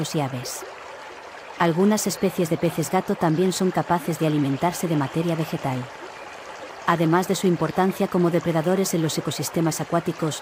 y aves. Algunas especies de peces gato también son capaces de alimentarse de materia vegetal. Además de su importancia como depredadores en los ecosistemas acuáticos,